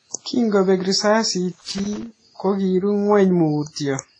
Kingopek risasik chik ko kiru nguny mutyo.